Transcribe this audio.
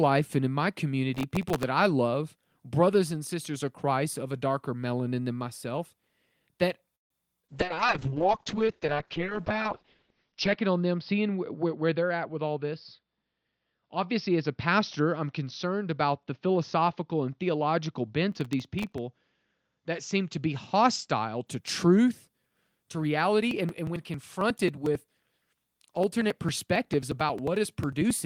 life and in my community, people that I love, brothers and sisters of Christ of a darker melanin than myself, that that I have walked with, that I care about, checking on them, seeing wh- wh- where they're at with all this. Obviously, as a pastor, I'm concerned about the philosophical and theological bent of these people that seem to be hostile to truth, to reality, and, and when confronted with alternate perspectives about what is producing